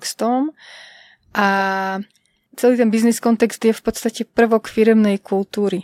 kontextom. A celý ten biznis kontext je v podstate prvok firemnej kultúry.